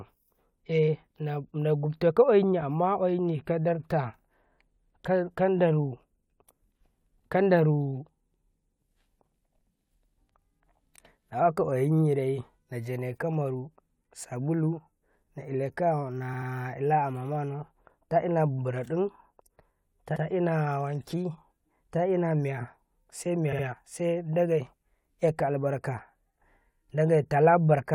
ena gubteka ƙwa yinyi kadaiko ka kandalo kan daru najaneka maru sabulu naeleka naila amama, nau taina biraɗin taina wanki taina miya semiya sedagai eka albarka dagai tala barka